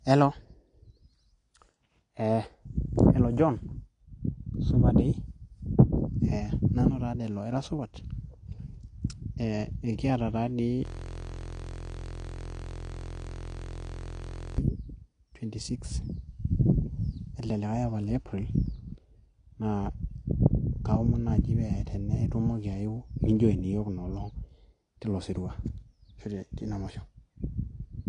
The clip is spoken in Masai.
Hello! ee hello John, supa toi ee nanu taatoi ilo, ira supat? ee kiata taatoi cs[twenty six, ele likai apa le April naa kaomon naaji paa tenaa aitumoki ayeu ni join iyiook ina olong' tilo sirwa ashu tina masho.